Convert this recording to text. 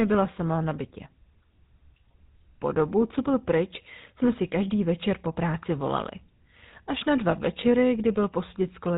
nebyla sama na bytě. Po dobu, co byl pryč, jsme si každý večer po práci volali – až na dva večery, kdy byl posedět s kolegy